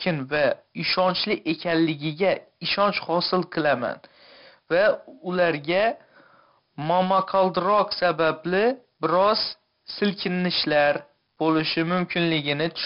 va ishonchli ekanligiga ishonch hosil qilaman va ularga momaqaldiroq sababli biroz silkinishlar bo‘lishi mumkinligini